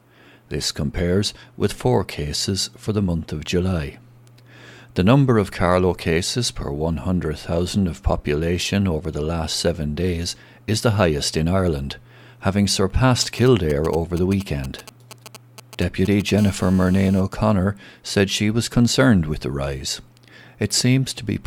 This compares with four cases for the month of July. The number of Carlow cases per 100,000 of population over the last seven days is the highest in Ireland, having surpassed Kildare over the weekend. Deputy Jennifer Murnane O'Connor said she was concerned with the rise. It seems to be